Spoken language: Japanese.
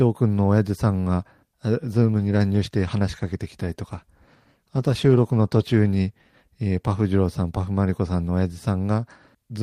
藤君の親父さんが、ズームに乱入して話しかけてきたりとか、あとは収録の途中に、えー、パフ二郎さん、パフマリコさんの親父さんが、ズ